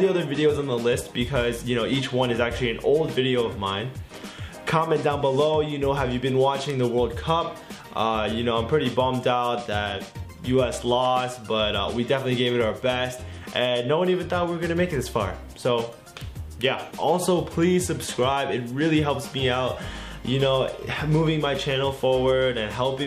the other videos on the list because, you know, each one is actually an old video of mine. Comment down below, you know, have you been watching the World Cup? Uh, you know, I'm pretty bummed out that US lost, but uh, we definitely gave it our best. And no one even thought we were gonna make it this far. So, yeah. Also, please subscribe. It really helps me out you know, moving my channel forward and helping